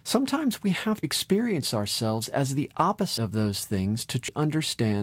sometimes we have experience ourselves as the opposite of those things to understand